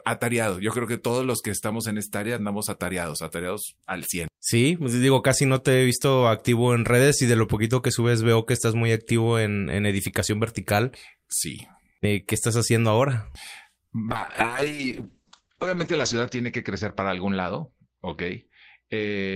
atareado. Yo creo que todos los que estamos en esta área andamos atareados, atareados al 100. Sí, pues digo, casi no te he visto activo en redes y de lo poquito que subes veo que estás muy activo en, edificación vertical. Sí. Eh, ¿Qué estás haciendo ahora? Va, hay Obviamente la ciudad tiene que crecer para algún lado, ¿ok? Eh,